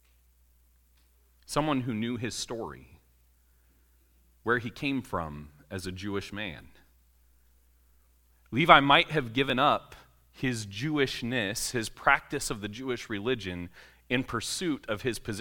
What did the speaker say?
someone who knew his story, where he came from as a Jewish man. Levi might have given up his Jewishness, his practice of the Jewish religion, in pursuit of his